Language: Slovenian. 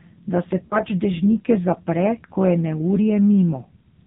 Da se pač dežnike zapre, ko je neurje mimo.